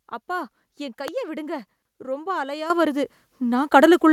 அப்பா, என் கைய விடுங்க... ரொம்ப அலையா வருது, நான் கடலுக்குள்ள